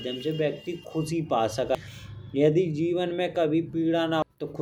से व्यक्ति ख़ुशी पा सकता यदि जीवन में कभी पीड़ा न तो